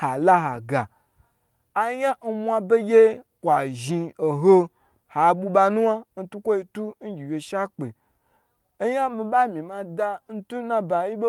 hala ha go ayan nmwabegyi kwa zhin ha bwi banuwa ntukwo to gyiwye shakpe oyan mi ba mi ba ma da ntukwo tu na bayi